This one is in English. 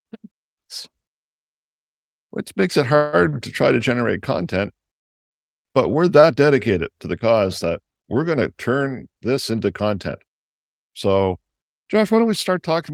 Which makes it hard to try to generate content, but we're that dedicated to the cause that we're going to turn this into content. So, Josh, why don't we start talking